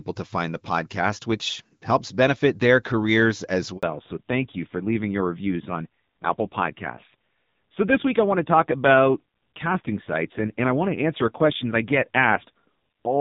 to find the podcast, which helps benefit their careers as well. So thank you for leaving your reviews on Apple Podcasts. So this week I want to talk about casting sites. And, and I want to answer a question that I get asked